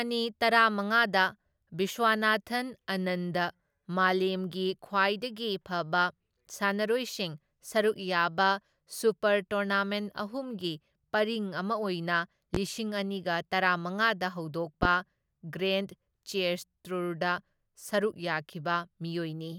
ꯑꯅꯤ ꯇꯔꯥꯃꯉꯥꯗ ꯕꯤꯁ꯭ꯋꯅꯥꯊꯟ ꯑꯥꯅꯟꯗ ꯃꯥꯂꯦꯝꯒꯤ ꯈ꯭ꯋꯥꯏꯗꯒꯤ ꯐꯕ ꯁꯥꯟꯅꯔꯣꯏꯁꯤꯡ ꯁꯔꯨꯛ ꯌꯥꯕ ꯁꯨꯄꯔ ꯇꯣꯔꯅꯥꯃꯦꯟꯠ ꯑꯍꯨꯝꯒꯤ ꯄꯔꯤꯡ ꯑꯃ ꯑꯣꯏꯅ ꯂꯤꯁꯤꯡ ꯑꯅꯤꯒ ꯇꯔꯥꯃꯉꯥꯗ ꯍꯧꯗꯣꯛꯄ ꯒ꯭ꯔꯦꯟꯗ ꯆꯦꯁ ꯇꯨꯔꯗ ꯁꯔꯨꯛ ꯌꯥꯈꯤꯕ ꯃꯤꯑꯣꯏꯅꯤ꯫